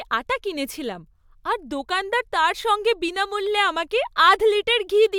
আটা কিনেছিলাম, আর দোকানদার তার সঙ্গে বিনামূল্যে আমাকে আধ লিটার ঘি